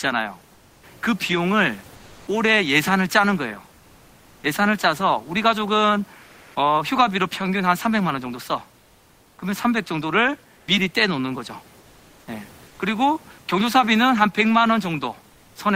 있잖아요. 그 비용을 올해 예산을 짜는 거예요. 예산을 짜서 우리 가족은 어, 휴가비로 평균 한 300만 원 정도 써. 그러면 300 정도를 미리 떼놓는 거죠. 예. 그리고 경조사비는 한 100만 원 정도